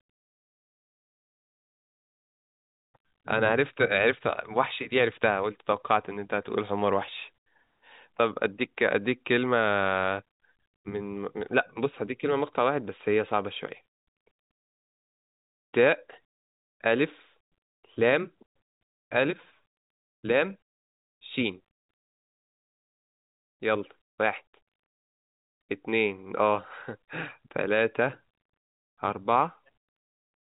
أنا عرفت عرفت وحشي دي عرفتها قلت توقعت إن أنت هتقول حمار وحشي طب أديك أديك كلمة من من- لا بص هديك كلمة مقطع واحد بس هي صعبة شوية تاء ألف لام ألف لام شين يلا واحد اتنين اه تلاتة أربعة